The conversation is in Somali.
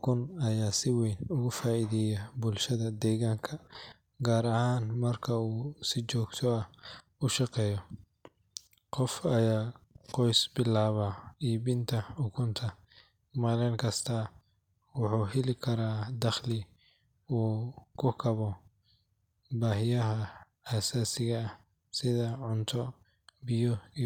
ukun ayaa si weyn ugu faa’iideeya bulshada deegaanka, gaar ahaan marka uu si joogto ah u shaqeeyo. Qof ama qoys bilaaba iibinta ukun maalin kasta wuxuu heli karaa dakhli uu ku daboolo baahiyaha aasaasiga ah sida cunto, biyo iyo